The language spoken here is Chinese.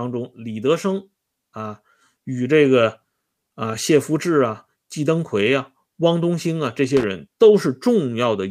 当中，李德生啊，与这个啊谢福治啊、季登奎啊。汪东兴啊，这些人都是重要的